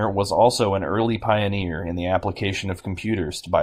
was also an early pioneer in the application of computers to